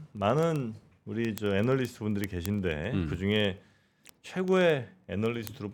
많은 우리 저 애널리스트 분들이 계신데 음. 그 중에 최고의 애널리스트로